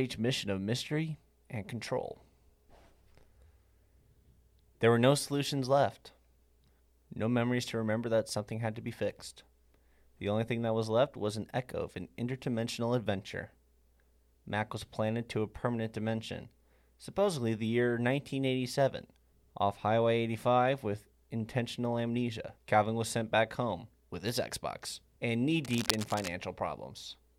mission of mystery and control. There were no solutions left. No memories to remember that something had to be fixed. The only thing that was left was an echo of an interdimensional adventure. Mack was planted to a permanent dimension, supposedly the year 1987, off Highway 85 with intentional amnesia. Calvin was sent back home with his Xbox and knee deep in financial problems.